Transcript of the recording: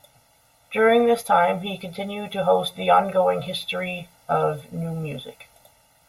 During this time he continued to host "The Ongoing History of New Music".